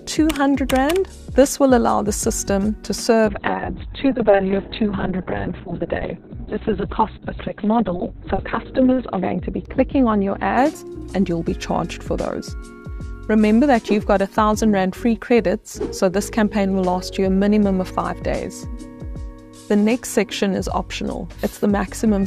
200 Rand. This will allow the system to serve ads to the value of 200 Rand for the day. This is a cost per click model, so customers are going to be clicking on your ads and you'll be charged for those. Remember that you've got 1,000 Rand free credits, so this campaign will last you a minimum of five days. The next section is optional. It's the maximum